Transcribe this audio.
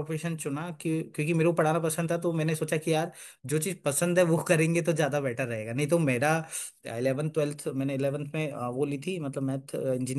profession चुना कि क्योंकि मेरे को पढ़ाना पसंद था तो मैंने सोचा कि यार जो चीज़ पसंद है वो करेंगे तो ज़्यादा बेटर रहेगा नहीं तो मेरा इलेवन ट्वेल्थ मैंने इलेवंथ में अ, वो ली थी मतलब मैथ इंजीनियर